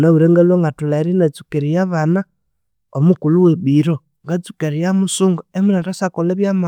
munabire ngalhwe ngatholere eriyabana omukulhu owebiro ngatsuka eriya musunga imunasyathakola ebyamasa